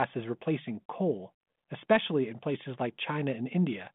is replacing coal, especially in places like China and India,